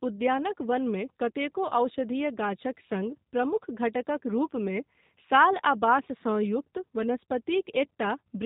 उद्यानक वनमे कतेको औषधीय गाछक सङ्ग प्रमुख घटकक रूपमे साल आ बाँस सँ युक्त वनस्पतिक एकटा